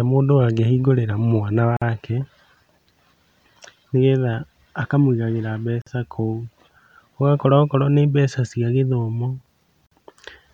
mũndũ angĩhingũrĩra mwana wake, nĩgetha akamũigagĩra mbeca kũu , ũgakora okorwo nĩ mbeca cia gthomo,